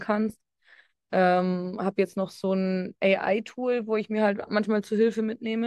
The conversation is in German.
kannst. Ähm, habe jetzt noch so ein AI-Tool, wo ich mir halt manchmal zu Hilfe mitnehme.